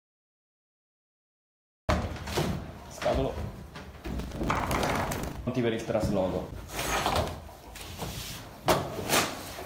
adesso scatolo pronti per il trasloco